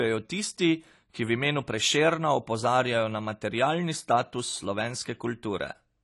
tisti, ki v imenu Prešerna opozarjajo na materialni status slovenske kulture.